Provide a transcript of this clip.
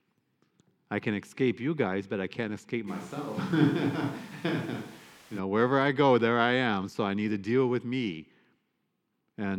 I can escape you guys, but I can't escape myself. you know, wherever I go, there I am. So I need to deal with me. And